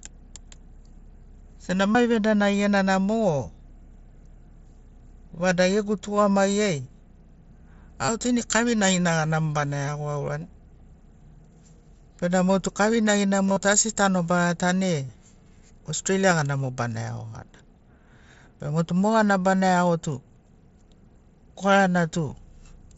sena mai vedanagi genanamo vada gegu tugamagiai autu ini kavinai na gana mo bana iago aurani bena motu kavinai na mo tu asi tanobara ta ne ostreilia gana mo bana iago gana be motu mogana bana iago tu korana tu